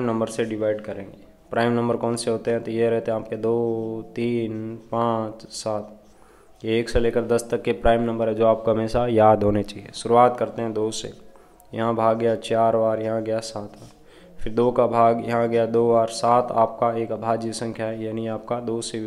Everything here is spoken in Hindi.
नंबर से डिवाइड करेंगे प्राइम नंबर कौन से होते हैं तो ये रहते हैं आपके दो तीन पाँच सात ये एक से लेकर दस तक के प्राइम नंबर है जो आपको हमेशा याद होने चाहिए शुरुआत करते हैं दो से यहाँ भाग गया चार बार यहाँ गया सात बार फिर दो का भाग यहाँ गया दो और सात आपका एक अभाज्य संख्या है यानी आपका दो से